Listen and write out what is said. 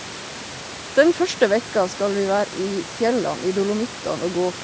Den første vekka skal vi være i fjellene, i Dolomittene, og gå